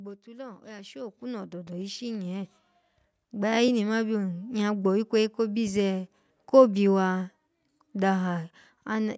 ogbotu lo oya shokumu ododo ishi nye. Gbayayi ni nmabyo nyya gbo ikweyi kobize ko byiwa daha